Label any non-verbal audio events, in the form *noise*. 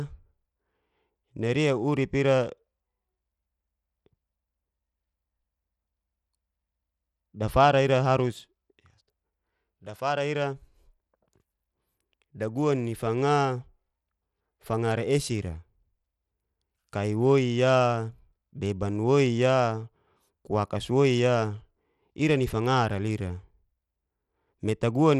nai nairia urap ira dafara ira aharus *hesitation* daguani fanga rei esira, kai woi'a. beban woi'a, kuwakas woi'a, ira ni fanga'ra ira me taguan'i